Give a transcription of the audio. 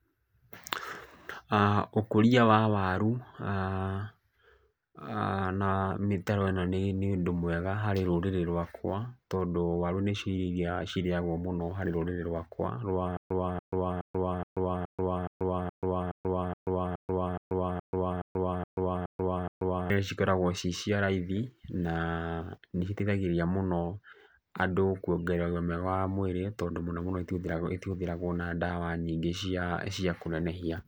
Haha ũkũria wa waru, na mĩtaro ĩno nĩ ũndũ mwega harĩ rũrĩrĩ rwakwa, tondũ waru nĩcio irio iria cirĩagwo mũno harĩ rũrĩrĩ rwakwa rwa cikoragwo ci cia raithi, naa nĩciteithagĩrĩria mũno andũ kuongerera ũgima mwega wa mwĩrĩ, tondũ mũno mũno itihũthĩragwo itihũthĩragwo na ndawa nyingĩ cia cia kũnenehia.